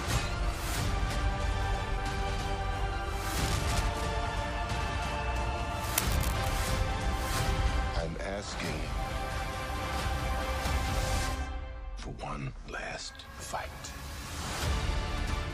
I'm asking for one last fight.